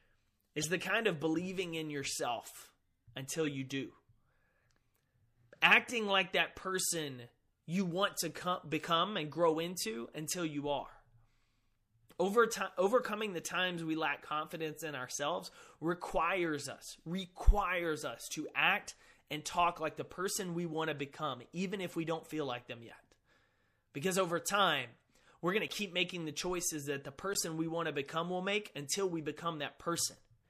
is the kind of believing in yourself until you do acting like that person you want to come, become and grow into until you are. Over time, overcoming the times we lack confidence in ourselves requires us, requires us to act and talk like the person we want to become, even if we don't feel like them yet. Because over time, we're going to keep making the choices that the person we want to become will make until we become that person.